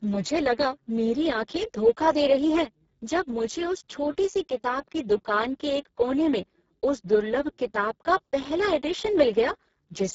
मुझे लगा मेरी आँखें धोखा दे रही हैं जब मुझे उस छोटी सी किताब की दूकान के एक कोने में उस दुर्लभ किताब का पहला एडिशन मिल गया जिसे